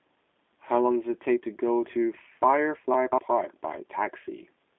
how long does it take to go to Firefly Park by taxi